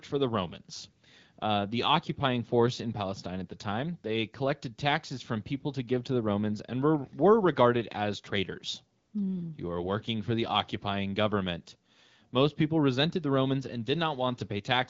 for the Romans. Uh, the occupying force in Palestine at the time, they collected taxes from people to give to the Romans and were, were regarded as traitors. Mm. You are working for the occupying government. Most people resented the Romans and did not want to pay taxes